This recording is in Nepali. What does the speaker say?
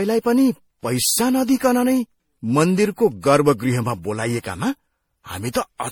पनि पैसा नदिइकन नै मन्दिरको गर्भगृहमा बोलाइएकामा हामी त